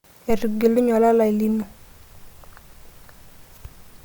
Etigilunye olalai lino.